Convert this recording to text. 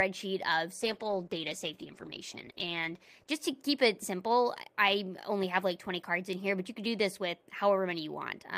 spreadsheet of sample data safety information. And just to keep it simple, I only have like 20 cards in here, but you could do this with however many you want.